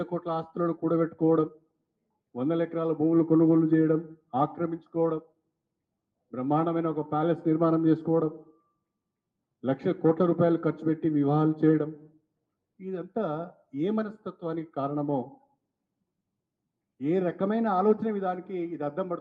కోట్ల ఆస్తులను కూడబెట్టుకోవడం వందల ఎకరాల భూములు కొనుగోలు చేయడం ఆక్రమించుకోవడం బ్రహ్మాండమైన ఒక ప్యాలెస్ నిర్మాణం చేసుకోవడం లక్ష కోట్ల రూపాయలు ఖర్చు పెట్టి వివాహాలు చేయడం ఇదంతా ఏ మనస్తత్వానికి కారణమో ఏ రకమైన ఆలోచన విధానికి ఇది అర్థం